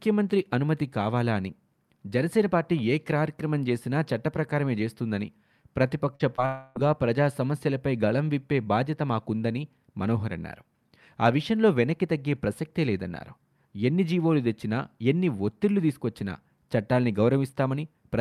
ముఖ్యమంత్రి అనుమతి కావాలా అని జనసేన పార్టీ ఏ కార్యక్రమం చేసినా చట్టప్రకారమే చేస్తుందని ప్రతిపక్ష పార్టీలుగా ప్రజా సమస్యలపై గళం విప్పే బాధ్యత మాకుందని మనోహర్ అన్నారు ఆ విషయంలో వెనక్కి తగ్గే ప్రసక్తే లేదన్నారు ఎన్ని జీవోలు తెచ్చినా ఎన్ని ఒత్తిళ్లు తీసుకొచ్చినా చట్టాల్ని గౌరవిస్తామని